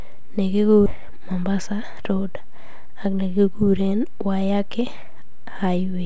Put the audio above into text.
nekikuren Mombasa road ak nekikuren Wayaki highways,